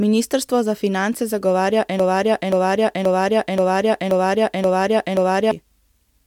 Ministrstvo za finance zagovarja